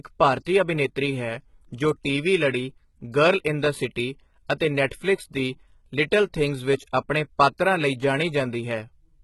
ਇੱਕ ਭਾਰਤੀ ਅਭਿਨੇਤਰੀ ਹੈ ਜੋ ਟੀ.ਵੀ. ਲੜੀ ਗਰਲ ਇਨ ਦ ਸਿਟੀ ਅਤੇ ਨੈੱਟਫਲਿਕਸ ਦੀ ਲਿਟਲ ਥਿੰਗਸ ਵਿੱਚ ਆਪਣੇ ਪਾਤਰਾਂ ਲਈ ਜਾਣੀ ਜਾਂਦੀ ਹੈ।